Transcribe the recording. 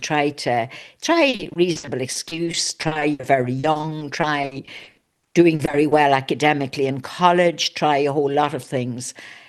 try to try reasonable excuse, try you're very young, try doing very well academically in college, try a whole lot of things